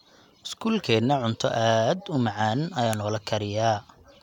skolkena cunta aad umacan ayaa nolakariyaa